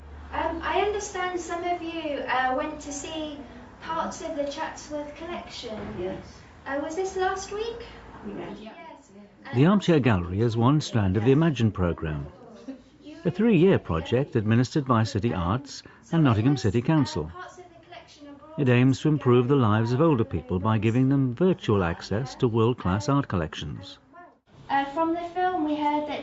Um, I understand some of you uh, went to see parts of the Chatsworth collection. Yes. Uh, was this last week? Yes. yes. Um, the Armchair Gallery is one strand of the Imagine programme, a three-year project administered by City Arts and Nottingham City Council. It aims to improve the lives of older people by giving them virtual access to world-class art collections. Uh, from the film, we heard that